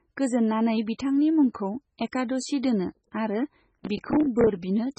गोजोननानै बिथांनि मुंखौ 'एकादशी' दोनो आरो बिखौ बोर बिनो